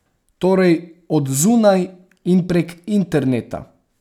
Torej od zunaj in prek interneta.